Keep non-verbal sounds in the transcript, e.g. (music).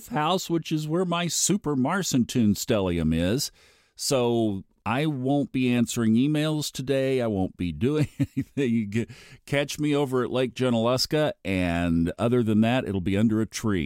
house, which is where my super Marsentune stellium is. So I won't be answering emails today. I won't be doing (laughs) anything. Catch me over at Lake Junaluska. And other than that, it'll be under a tree